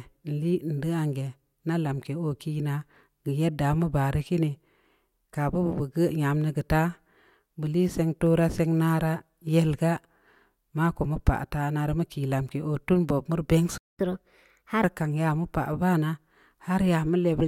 nlii ngeu ahn geh, nda lamke oo kiinaa, geu yedda mu baa rii kiini, kah bu beud bu geu yam dii geu taa, bu lii seng tooraa, seng naaraa, yel gaa, ma ko mu pah taa, ana rii mu kii lamke oo tun bob mu rii bengsii ruu, har kang ya mu pah vana, har ya mu leb